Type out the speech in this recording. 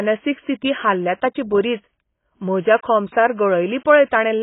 मानसीक स्थिती हाल्ल्या ताची बरीच, म्हज्या खोमसार गळयली पळय ताणें